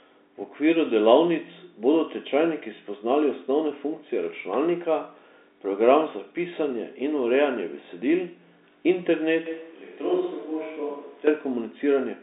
V okviru delavnic bodo tečajniki spoznali osnovne funkcije računalnika, program za pisanje in urejanje besedil, internet, elektronsko pošto ter komuniciranje